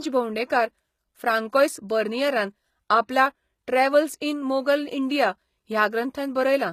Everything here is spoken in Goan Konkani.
भोंवडेकार फ्रांकोयस बर्नियरान आपल्या 'ट्रॅव्हल्स इन मोगल इंडिया' ह्या ग्रंथांत बरयलां